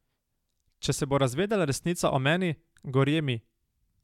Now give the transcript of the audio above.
Če se bo razvedela resnica o meni, gorje mi.